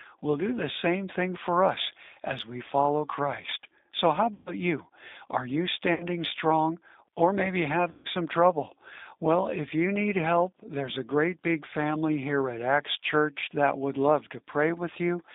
will do the same thing for us as we follow Christ. So, how about you? Are you standing strong? or maybe having some trouble. Well, if you need help, there's a great big family here at Acts Church that would love to pray with you